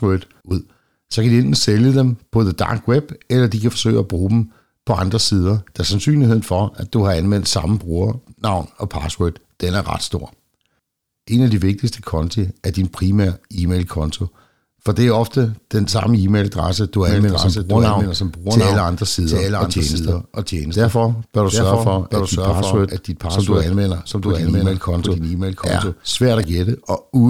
ud, så kan de enten sælge dem på The Dark Web, eller de kan forsøge at bruge dem på andre sider, da sandsynligheden for, at du har anvendt samme brugernavn og password, den er ret stor. En af de vigtigste konti er din primære e-mail-konto, for det er ofte den samme e-mailadresse, du anvender som brugernavn til alle andre sider og tjenester. Derfor bør du sørge for, at dit password, som du anvender på din e-mail-konto, er svært at gætte og